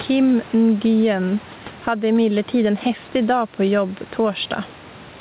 Kim Nguyen hadde imidlertid en heftig dag på jobb torsdag.